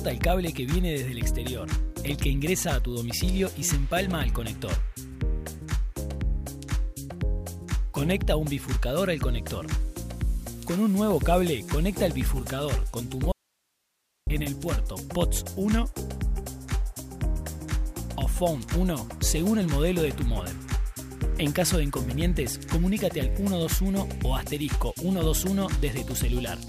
el cable que viene desde el exterior, el que ingresa a tu domicilio y se empalma al conector. Conecta un bifurcador al conector. Con un nuevo cable, conecta el bifurcador con tu modem en el puerto POTS 1 Phone 1 según el modelo de tu modem. En caso de inconvenientes, comunícate al 121 o asterisco 121 desde tu celular.